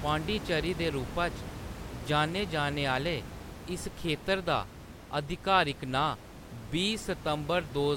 पांडिचेरी दे रूपा च जान्ने, जाने आह्‌‌‌ले इस खेतर दा आधिकारिक नांऽ बीह् सितंबर दो